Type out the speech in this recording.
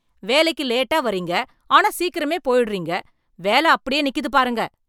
வேலைக்கு லேட்டா வர்றீங்க, ஆனா சீக்கிரமா போயிடுறீங்க, வேலை அப்படியே நிக்கிது பாருங்க.